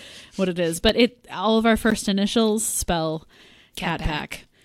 what it is, but it all of our first initials spell Cat, Cat Pack. Pack.